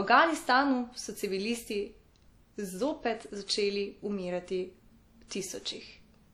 Afganistanu so civilisti zopet začeli umirati v tisočih.